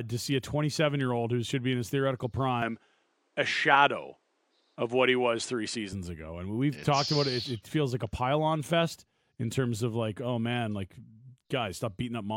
to see a 27 year old who should be in his theoretical prime a shadow of what he was three seasons ago. And we've it's... talked about it. It feels like a pylon fest in terms of like, oh man, like guys, stop beating up